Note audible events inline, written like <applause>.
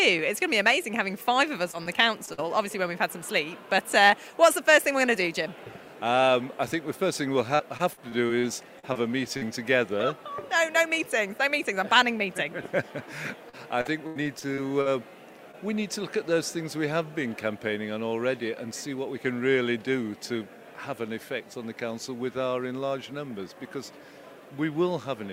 It's going to be amazing having five of us on the council, obviously when we've had some sleep. But uh, what's the first thing we're going to do, Jim? Um, I think the first thing we'll ha have to do is have a meeting together. <laughs> no, no meetings, no meetings. I'm banning meetings. <laughs> I think we need to. Uh, we need to look at those things we have been campaigning on already and see what we can really do to have an effect on the council with our enlarged numbers because we will have an